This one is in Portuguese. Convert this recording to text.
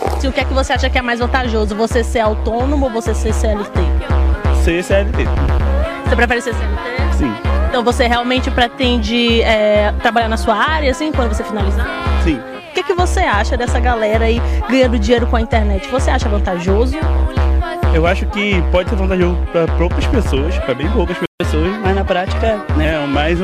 O que é que você acha que é mais vantajoso? Você ser autônomo ou você ser CLT? Ser CLT. Você prefere ser CLT? Sim. Então você realmente pretende é, trabalhar na sua área, assim, quando você finalizar? Sim. O que, é que você acha dessa galera aí ganhando dinheiro com a internet? Você acha vantajoso? Eu acho que pode ser vantajoso para poucas pessoas, para bem poucas pessoas, mas na prática, né, é mais